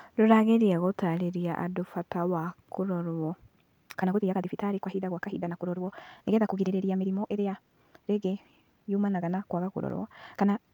rũrageria gũtarĩria andũ bata wa kũrorwo, kana gũthiaga thibitarĩ kahinda gwa kahinda na kũrorwo, nĩgetha kũrigĩrĩria mĩrimũ ĩrĩa rĩngĩ yumanaga na kwaga kũrorwo, kana